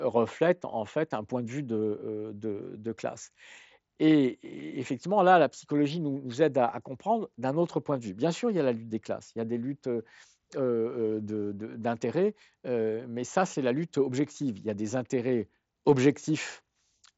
reflètent en fait un point de vue de, euh, classe. Et effectivement, là, la psychologie nous, nous aide à, comprendre d'un autre point de vue. Bien sûr, il y a la lutte des classes, il y a des luttes d'intérêts, mais ça, c'est la lutte objective. Il y a des intérêts objectifs